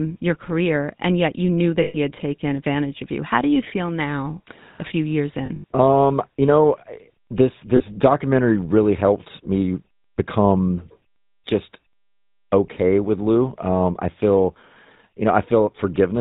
your career, and yet you knew that he had taken advantage of you. How do you feel now, a few years in? Um, you know, this this documentary really helped me become just okay with Lou. Um, I feel, you know, I feel forgiveness